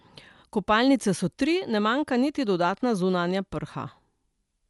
Kopalnice so tri, ne manjka niti dodatna zunanja prha.